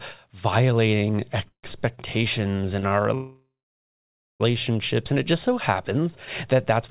violating expectations in our relationships. And it just so happens that that's